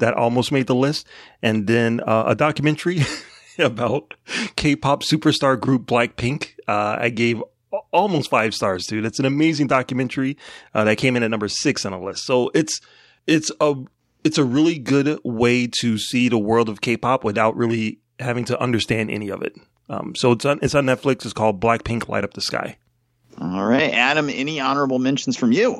that almost made the list, and then uh, a documentary about K-pop superstar group Blackpink. Uh, I gave almost five stars to. That's an amazing documentary uh, that came in at number six on the list. So it's it's a it's a really good way to see the world of K-pop without really having to understand any of it. Um, so it's on it's on Netflix. It's called Blackpink Light Up the Sky. All right, Adam. Any honorable mentions from you?